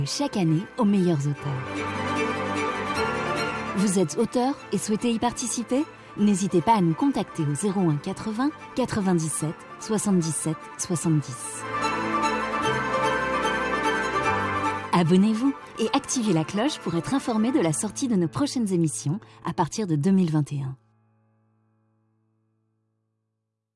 chaque année aux meilleurs auteurs. Vous êtes auteur et souhaitez y participer N'hésitez pas à nous contacter au 01 80 97 77 70. Abonnez-vous et activez la cloche pour être informé de la sortie de nos prochaines émissions à partir de 2021.